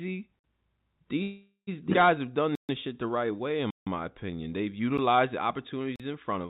Easy, these these guys have done this shit the right way, in my opinion. They've utilized the opportunities in front of